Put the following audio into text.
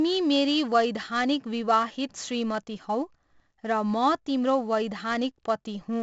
तिमी मेरी वैधानिक विवाहित श्रीमती हौ र म तिम्रो वैधानिक पति हुँ।